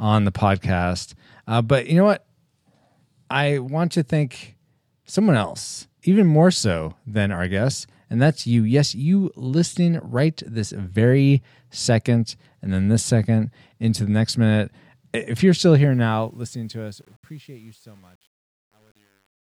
on the podcast. Uh, but you know what? I want to thank someone else, even more so than our guests, and that's you. Yes, you listening right this very second, and then this second into the next minute if you're still here now listening to us, appreciate you so much. Uh, whether you're